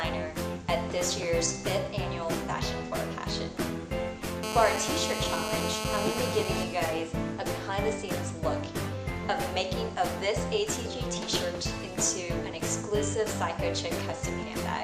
designer at this year's 5th annual Fashion for Passion. For our t-shirt challenge, I'm going to be giving you guys a behind-the-scenes look of the making of this ATG t-shirt into an exclusive Cykochik custom handbag.